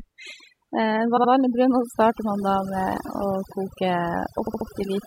En vanlig brunost starter man da med å koke åtti liter.